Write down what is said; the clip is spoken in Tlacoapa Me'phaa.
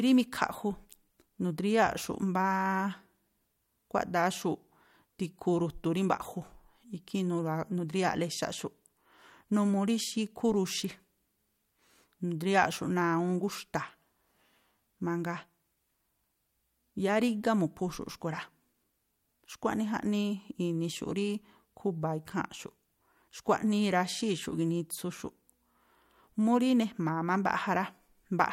Rí mikhaꞌju nu̱dríyáa̱ꞌxu̱ꞌ mbáá, kuáꞌdááxu̱ꞌ tikhu ru̱tu̱ rí mba̱ꞌju̱, ikhí nu̱dríyáa̱ꞌla exáꞌxu̱ꞌ, numuu rí xíkhú ruxi, nu̱dríyáa̱ꞌxu̱ꞌ náa̱ awúún gúxta̱a̱ mangaa. Yáá rígá mu̱phúxu̱ xkui̱ rá. Xkua̱ꞌnii jaꞌnii i̱ni̱xu̱ꞌ rí khúba̱a ikháa̱nꞌxu̱ꞌ, xkua̱ꞌnii i̱ráxíi̱xu̱ꞌ ginitsuxu̱ꞌ. Mú rí nejma̱a̱ má mbaꞌja rá, mbaꞌja